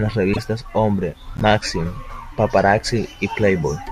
las revistas Hombre, Maxim, Paparazzi y Playboy.